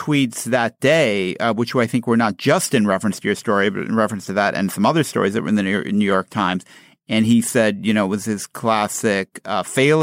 tweets that day, uh, which I think were not just in reference to your story, but in reference to that and some other stories that were in the New York Times. And he said, you know, it was his classic uh, failing